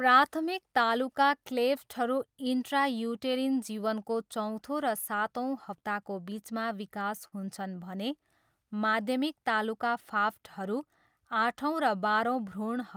प्राथमिक तालुका क्लेफ्टहरू इन्ट्रायुटेरिन जीवनको चौथो र सातौँ हप्ताको बिचमा विकास हुन्छन् भने माध्यमिक तालुका फाफ्टहरू आठौँ र बाह्रौँ भ्रूण